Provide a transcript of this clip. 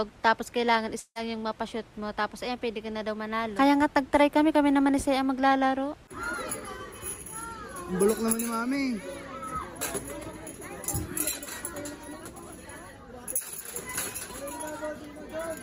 tapos kailangan isa lang yung mapashoot mo, tapos ayan, pwede ka na daw manalo. Kaya nga't nagtry kami, kami naman ni Saya maglalaro. Bulok naman ni Mami.